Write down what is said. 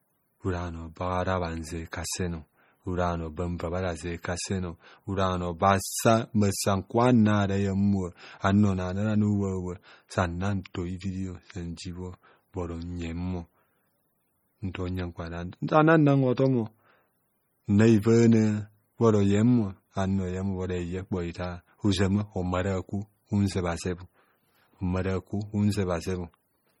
. Ora bhanor bara bhanze kasen ora bhano ban va bhartaze kasan ora nor bansa mmansaka nrarai mma no ono aniarani obhou abhoa sana nto iviri ji bho bhoro nyemo ntom nya kwarantomor. sana nnan hotomo nna evana bhoro yemo auo yem bhoro eye kpo hitabho ozama homare akwo henzebhazebh homare akwo hunzebhazebho